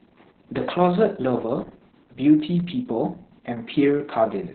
The Closet Lover Beauty People and Pierre Cardin